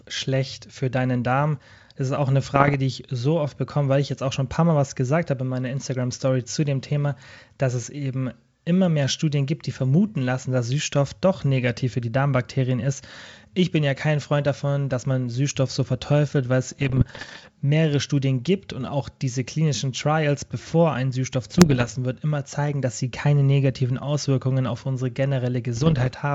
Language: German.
schlecht für deinen Darm? Das ist auch eine Frage, die ich so oft bekomme, weil ich jetzt auch schon ein paar Mal was gesagt habe in meiner Instagram-Story zu dem Thema, dass es eben immer mehr Studien gibt, die vermuten lassen, dass Süßstoff doch negativ für die Darmbakterien ist. Ich bin ja kein Freund davon, dass man Süßstoff so verteufelt, weil es eben mehrere Studien gibt und auch diese klinischen Trials, bevor ein Süßstoff zugelassen wird, immer zeigen, dass sie keine negativen Auswirkungen auf unsere generelle Gesundheit